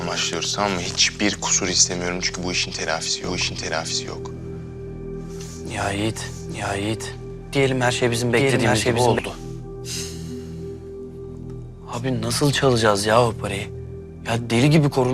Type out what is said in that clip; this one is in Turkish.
başlıyoruz tamam mı? Hiçbir kusur istemiyorum çünkü bu işin telafisi yok. Ya Yiğit, diyelim her şey bizim beklediğimiz gibi oldu. Abi nasıl çalacağız ya o parayı? Ya deli gibi